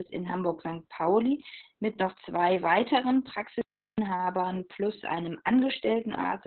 in Hamburg-St. Pauli mit noch zwei weiteren Praxisinhabern plus einem Angestelltenarzt